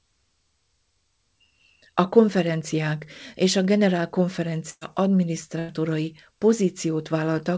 A konferenciák és a generálkonferencia adminisztrátorai pozíciót vállaltak